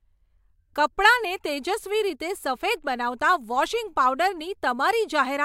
કપડાંને તેજસ્વી રીતે સફેદ બનાવતા વોશિંગ પાવડરની તમારી જાહેરાતના